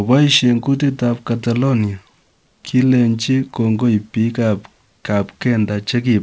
Kopaishee kutit ap Catelonia, kileenji kongoi piik ap Kapkenda che